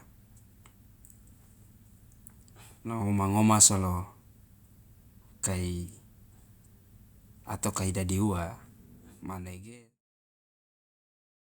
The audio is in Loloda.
woma ngomasa lo kai ato kaidadi uwa manege sala satunya